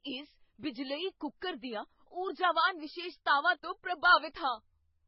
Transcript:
ਇਸ ਬਿਜਲਈ ਕੁੱਕਰ ਦੀਆਂ ਊਰਜਾਵਾਨ ਵਿਸ਼ੇਸ਼ਤਾਵਾਂ ਤੋਂ ਪ੍ਰਭਾਵਿਤ ਹਾਂ!